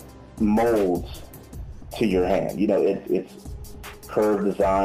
molds to your hand. You know, it, it's curved design,